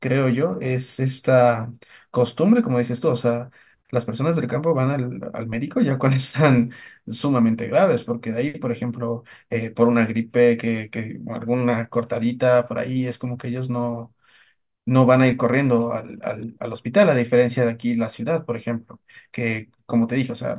creo yo, es esta costumbre, como dices tú, o sea, las personas del campo van al, al médico ya cuando están sumamente graves, porque de ahí, por ejemplo, eh, por una gripe, que, que alguna cortadita por ahí, es como que ellos no no van a ir corriendo al, al, al hospital, a diferencia de aquí la ciudad, por ejemplo, que como te dije, o sea,